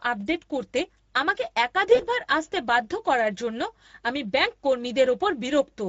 Update করতে আমাকে একাধিকবার আসতে বাধ্য করার জন্য আমি ব্যাঙ্ক কর্মীদের উপর বিরক্ত।